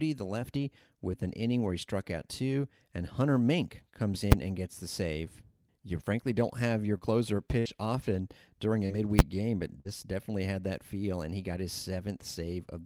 the lefty, with an inning where he struck out two, and Hunter Mink comes in and gets the save. You frankly don't have your closer pitch often during a midweek game, but this definitely had that feel, and he got his seventh save of